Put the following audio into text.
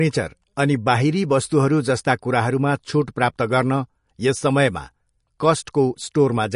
furniture अनि बाहिरी वस्तुहरू जस्ता कुराहरूमा छुट प्राप्त गर्न यस समयमा कस्टको स्टोरमा